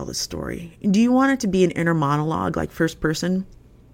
the story? Do you want it to be an inner monologue, like first person?